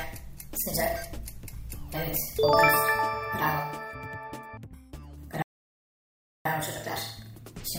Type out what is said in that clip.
Sıcak. Evet. Dokuz. Bravo. Bravo çocuklar. Şimdi